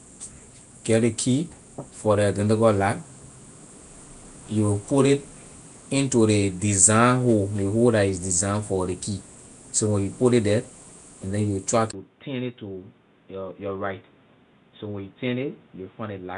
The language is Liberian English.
get ley key for the identical lock you will put it in to the design hole ley hole that is design for the key so when you put it the and then you will try to turn it to your your right so when you turn it you will find ley lock